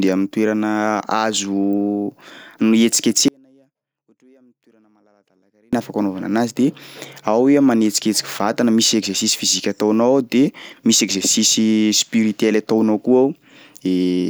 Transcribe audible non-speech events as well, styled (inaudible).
am'toerana azo (hesitation) m- ietsiketsehana reny afaka anaovana anazy de ao iha manetsiketsiky vatana misy exercice physique ataonao ao de misy exercice spirituel ataonao koa ao